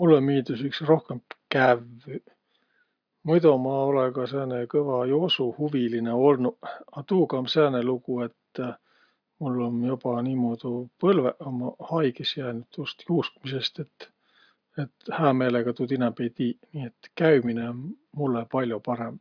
Mullõ miildüs iks rohkõmb kävvüq. Muido ma olõ ka sääne kõva joosuhuvilinõ olnuq, a tuuga um sääne lugu, et mul um joba niimuudu põlvõq ummaq haigõs jäänüq tuust juuskmisõst. Et hää meelega tuud inämb ei tiiq. Et käümine um mullõ pall'o parõmb.